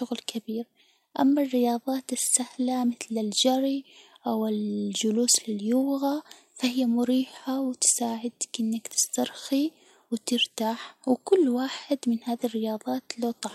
شغل كبير، أما الرياضات السهلة مثل الجري أو الجلوس في اليوغا، فهي مريحة، وتساعدك إنك تسترخي وترتاح، وكل واحد من هذي الرياضات له طعم،